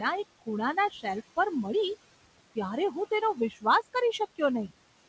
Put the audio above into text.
એક ખૂણાના શેલ્ફ પર મળી ત્યારે હું તેનો વિશ્વાસ કરી શક્યો નહીં.